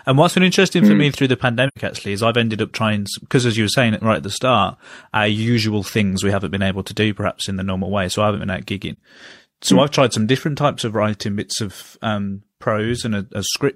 And what's been interesting mm. for hmm. me through the pandemic actually is I've ended up trying because as you were saying right at the start, our usual things we haven't been able to do perhaps in the normal way. So I haven't been out gigging. So hmm. I've tried some different types of writing, bits of um, prose and a, a script,